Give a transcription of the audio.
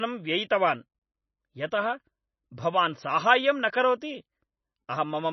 धनं व्ययितवान्। यतः भवान् साहाय्यं न करोति, अहं मम